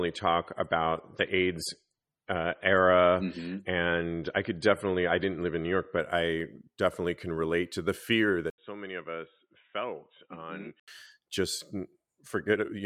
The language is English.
talk about the AIDS uh, era. Mm-hmm. And I could definitely, I didn't live in New York, but I definitely can relate to the fear that so many of us felt mm-hmm. on just forget, you